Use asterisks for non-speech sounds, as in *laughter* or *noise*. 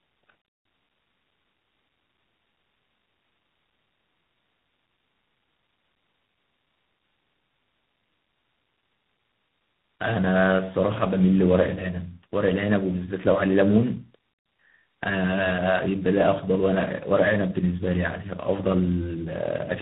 *laughs* انا الصراحه بميل لورق العنب ورق العنب وبالذات لو عليه ليمون آه يبقى ده افضل وانا ورق عنب بالنسبه لي يعني افضل آه، اكل